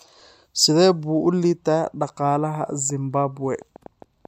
Sidee buu u liitaa dhaqaalaha Zimbabwe?